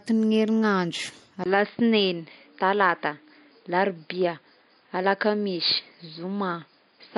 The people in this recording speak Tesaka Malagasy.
agnatin'ny herignandro: alasinainy, talata, larobia, alakamisy, zoma,